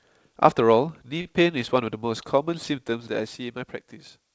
after all knee pain is one of the most common symptoms that I see in my practice